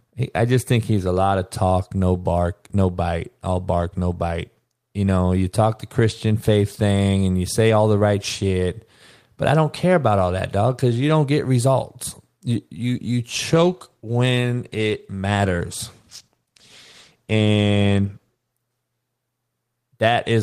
he, I just think he's a lot of talk, no bark, no bite, all bark, no bite. You know, you talk the Christian faith thing and you say all the right shit, but I don't care about all that, dog, because you don't get results. You, you you choke when it matters, and that is